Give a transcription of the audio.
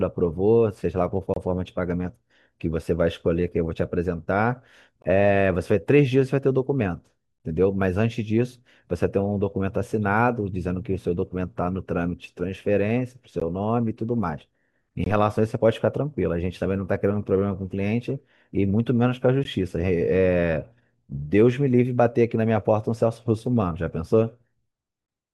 aprovou, seja lá qual for a forma de pagamento que você vai escolher, que eu vou te apresentar. É, você vai três dias você vai ter o documento, entendeu? Mas antes disso, você tem um documento assinado dizendo que o seu documento está no trâmite de transferência, para o seu nome e tudo mais. Em relação a isso, você pode ficar tranquilo. A gente também não está criando problema com o cliente e muito menos com a justiça. É, Deus me livre bater aqui na minha porta um Celso Russomano, já pensou?